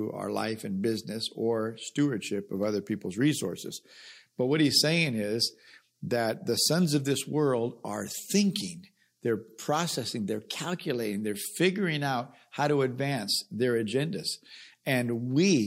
our life and business or stewardship of other people's resources. But what he's saying is that the sons of this world are thinking, they're processing, they're calculating, they're figuring out how to advance their agendas. And we